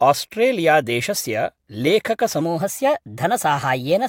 Australia देशस्य लेखकसमूहस्य धनसाहाय्येन